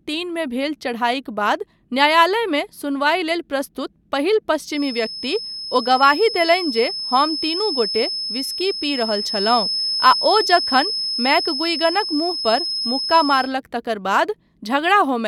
तीनमे भेल चढ़ाइक बाद न्यायालयमे सुनवाइ लेल प्रस्तुत पहिल पश्चिमी व्यक्ति, ओ गवाही देलनि जे हम तीनू गोटे व्हिस्की पी रहल छलहुँ आ ओ जखन मैकगुइगनक मुँह पर मुक्का मारलक तकर बाद झगड़ा होमय